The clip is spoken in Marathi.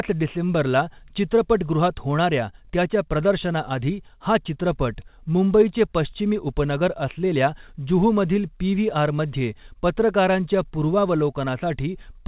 डिसेंबरला चित्रपटगृहात होणाऱ्या त्याच्या प्रदर्शनाआधी हा चित्रपट, मुंबईचे पश्चिमी उपनगर असलेल्या जुहूमधील पीव्हीआरमध्ये पत्रकारांच्या पूर्वावलोकनासाठी